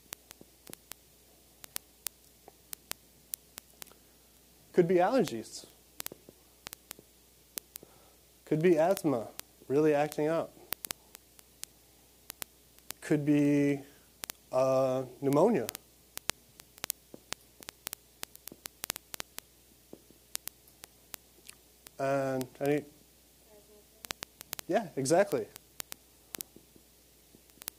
Could be allergies. Could be asthma really acting out. Could be uh, pneumonia. And any, yeah, exactly.